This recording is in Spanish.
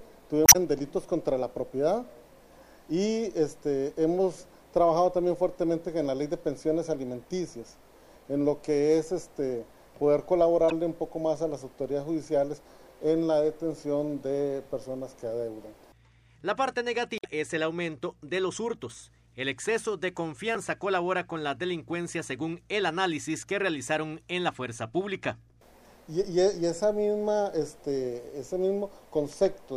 tuvimos en delitos contra la propiedad y este, hemos trabajado también fuertemente en la ley de pensiones alimenticias, en lo que es este, poder colaborarle un poco más a las autoridades judiciales en la detención de personas que adeudan. La parte negativa es el aumento de los hurtos. El exceso de confianza colabora con la delincuencia según el análisis que realizaron en la fuerza pública. Y, esa misma, este, ese mismo concepto